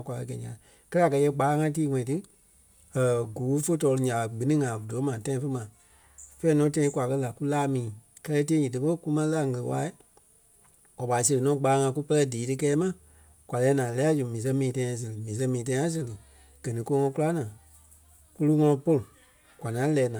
kwa kɛ gɛ̂i ya ka. Kɛ́lɛ a kɛ̀ yɛ kpálaŋ ŋai tii wɔ ti guui fe too ni nya ɓa kpinii-ŋai díwɔ ma tãi fe ma fɛ̂ɛ nɔ tãi kwa kɛ la kú laa mii kɛlɛ e tɛɛ nyíti polu kú ma lí a ɣele waa kwa pai séri nɔ gbálaŋ ŋa kú pere díi ti kɛɛ ma kwa lɛ́ɛ naa e lɛ́ɛ la zu mii sɛŋ mii tãi e sɛri. Mii sɛŋ mii tãi a sèri gɛ ni ku ŋɔnɔ kula naa kú lí ŋɔnɔ polu kwa ŋaŋ lɛ́ɛ naa